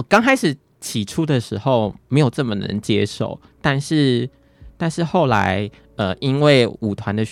刚开始起初的时候没有这么能接受，但是但是后来呃，因为舞团的